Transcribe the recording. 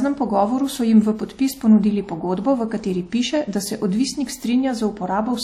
pogovoru so jim v podpis ponudili pogodbo, v kateri piše, da se odvisnik strinja z uporabo